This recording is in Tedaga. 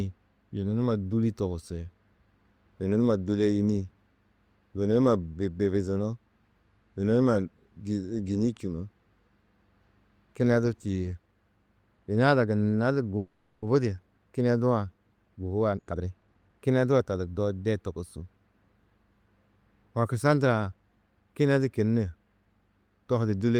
yunu numa dûli togusi, yunu numa dûleyini, yunu numa bibidunú, yunu numa gîničunú, kinedu čîi. Yina ada gunna du gubudi, kinedu-ã gubugaa tadiri. Kinedu-ã tadurdoo de togusú, horkusa ndurã kinedu kinnu tohudu